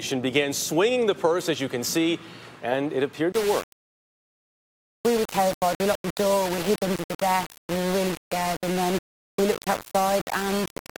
began swinging the purse, as you can see, and it appeared to work. We were terrified. We locked the door, we hid under the desk, we were really scared. And then we looked outside, and